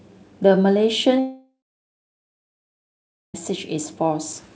the Malaysian message is false